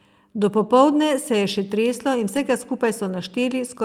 Do popoldne se je še treslo in vsega skupaj so našteli